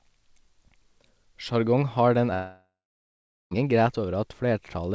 Sjargong har den ingen græt over at flertallet